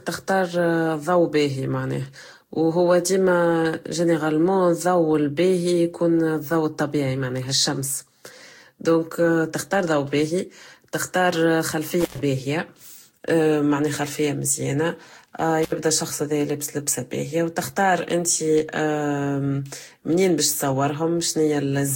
تختار ضوء باهي معناه و هو ديما généralement الضوء الباهي يكون الضوء الطبيعي يعني الشمس donc تختار ضوء باهي تختار خلفية باهية معناه خلفية مزيانة يبدا الشخص هدايا لبس لبسة باهية تختار انت منين باه تصورهم شنية الزاوية